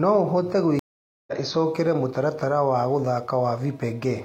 noũhote gũĩkïra icokere mũtaratara wa guthaka wa vipengee